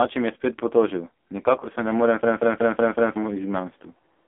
Domačim je spet potožil: " Nikakor se ne morem svojemu izgnanstvu.